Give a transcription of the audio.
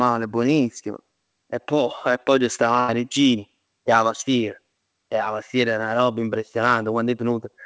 è buonissima e poj? E poj c' sta 'a regina che è 'a pastiera. 'A pastier è na robb impressionante, quann 'e finut